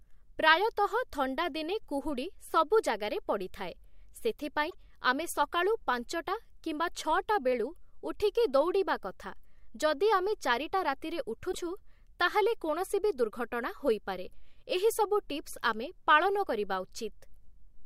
ପ୍ରାୟତଃ ଥଣ୍ଡା ଦିନେ କୁହୁଡ଼ି ସବୁ ଜାଗାରେ ପଡ଼ିଥାଏ, ସେଥିପାଇଁ ଆମେ ସକାଳୁ ପାଞ୍ଚଟା କିମ୍ବା ଛଅ'ଟା ବେଳୁ ଉଠିକି ଦୌଡ଼ିବା କଥା, ଯଦି ଆମେ ଚାରିଟା ରାତିରେ ଉଠୁଛୁ ତାହେଲେ କୌଣସି ବି ଦୁର୍ଘଟଣା ହୋଇପାରେ, ଏହିସବୁ ଟିପ୍ସ ଆମେ ପାଳନ କରିବା ଉଚିତ୍ ।